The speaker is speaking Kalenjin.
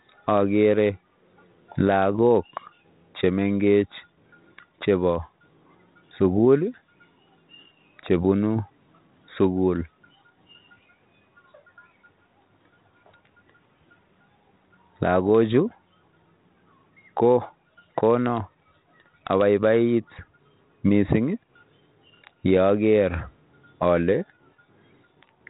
agere logoek chemengechen chebo sukul chebunu sukul lagok Chu ko Kona abaibait mising Yager Kole